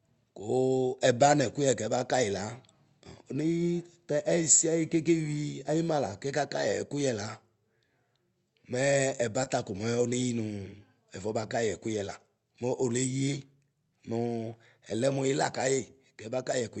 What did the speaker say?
kuu ɛba nɛkuyɛ kɛbakayi la, oneyii pɛ ɛyisiayi kékéyui ayuma la kɛka kayi ɛkʋyɛ la, mɛɛ ɛbata komɛ, oneyi nʋa ɛfɔba kayi ɛkʋyɛ la; mɛ oneyie mau ɛlɛmu lakayi kebakayi